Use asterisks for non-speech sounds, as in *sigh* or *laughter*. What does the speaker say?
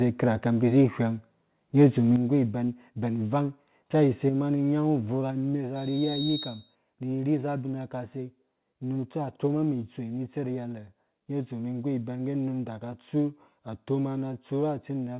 mĩ kĩsĩ hwɛng ngã tsu mĩ gũ ibɛn bɛn ivang *unintelligible* sei ni mani nyãgũ bvurha mesa rhi ya ki kiyam nĩ risa abinakase se nũ tsuwa toma itsoi ri tser yɛrha nɛ nyeya tsu mĩ gũ iben nge num daka tsu atoma na daka tsurhu atsĩndĩa na